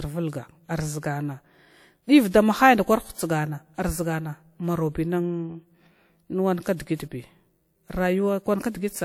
vivtrvlga ar ʒgana dva maha nda arhutsga arʒana marobi wawan kdgitbi, rayuwa kwan kdgit tsa